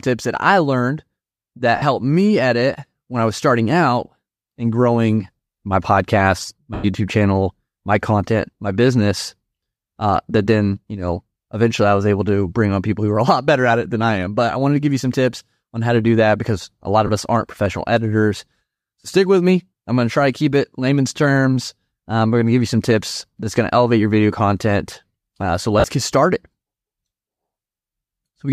tips that I learned that helped me edit when I was starting out and growing my podcast, my YouTube channel, my content, my business. Uh, that then, you know, eventually I was able to bring on people who are a lot better at it than I am. But I wanted to give you some tips on how to do that because a lot of us aren't professional editors stick with me. I'm going to try to keep it layman's terms. Um, we're going to give you some tips that's going to elevate your video content. Uh, so let's get started. So we